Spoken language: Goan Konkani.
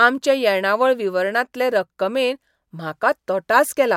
आमचे येणावळ विवरणांतले रक्कमेन म्हाका तटास केला.